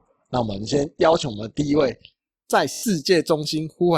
那我们先邀请我们第一位在世界中心呼